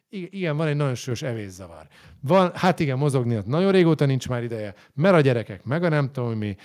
Igen, van egy nagyon sős evészavar. Van, hát igen, mozogni ott nagyon régóta nincs már ideje, mert a gyerekek, meg a nem tudom mi,